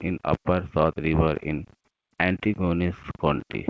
in Upper South River in Antigonish County.